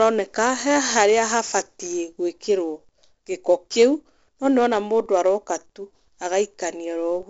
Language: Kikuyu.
haroneka, he harĩa habatiĩ gwĩkĩrwo gĩko kĩu, no nĩ ũrona mũndũ aroka tu agaikania oro